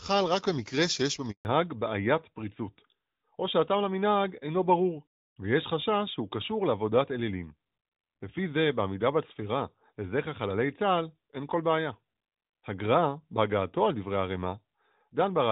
חל רק במקרה שיש במנהג בעיית פריצות, או שהטעם למנהג אינו ברור, ויש חשש שהוא קשור לעבודת אלילים. לפי זה, בעמידה בצפירה לזכר חללי צה"ל אין כל בעיה. הגר"א, בהגעתו על דברי הרמ"א, דן